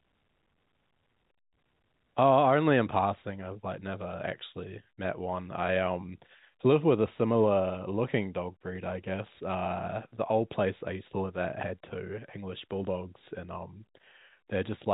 Oh, only in passing. I've like never actually met one. I um live with a similar looking dog breed, I guess. Uh the old place I used to live at had two English bulldogs and um They're just